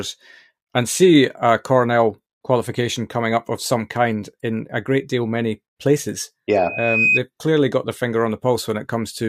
and see a Cornell qualification coming up of some kind in a great deal many places. Yeah, um, they've clearly got their finger on the pulse when it comes to